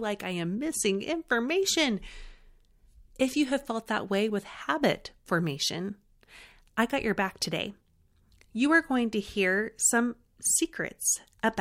like I am missing information. If you have felt that way with habit formation, I got your back today. You are going to hear some secrets